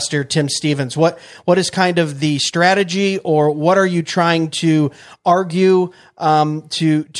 Pastor Tim Stephens? What what is kind of the strategy, or what are you trying to argue um, to to